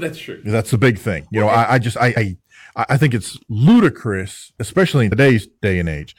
that's true. That's the big thing. You well, know, I, I just I, I I think it's ludicrous, especially in today's day and age.